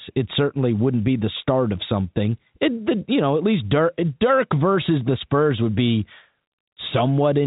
it certainly wouldn't be the start of something. It, the, you know, at least Dirk, Dirk versus the Spurs would be somewhat